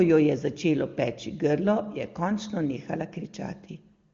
jo je začelo peči grlo, je končno nehala kričati.